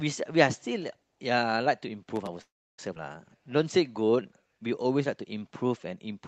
we still we we are still ya like to improve ourselves lah don't say good we always like to improve and improve